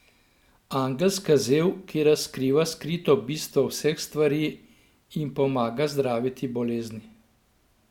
Angelska zel, ki razkriva skrito bistvo vseh stvari in pomaga zdraviti bolezni.